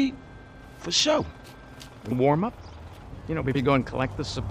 for sure. Would warm-up? You know, before you go and collect the supplies?